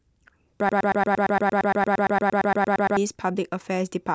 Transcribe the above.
Brighton Police Public Affairs